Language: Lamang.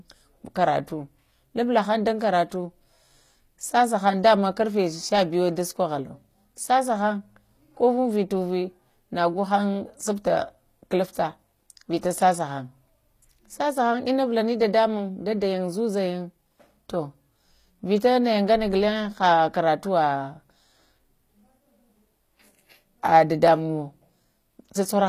karatu lubulan han dun karatu sasa han dama karfa shabiyuwə da suƙohalo sasa han ko vuvə tuvə nago han subta klufta vita sasa han, sasahan ina vuləni dadamuŋm dada yin zəlza yən to vita nayə gana ghulaŋyə ha karatuwa əeh dadamuŋwo tsa-tsa